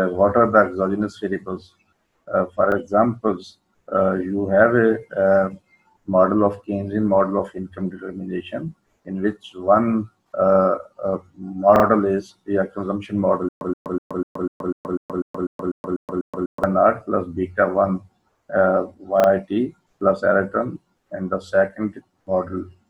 what are the exogenous variables uh, for examples, uh, you have a, model of Keynesian model of income determination in which one uh, model is, the consumption model naught plus beta 1 YT plus Ayrton and the second model